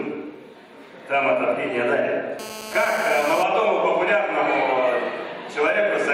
Чулым. Там отопление дали. Как э, молодому популярному человеку